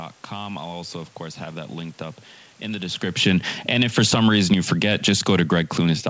I'll also, of course, have that linked up in the description. And if for some reason you forget, just go to greggclunis.com